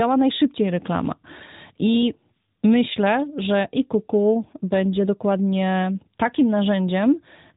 działa najszybciej reklama. I myślę, że i kuku będzie dokładnie takim narzędziem,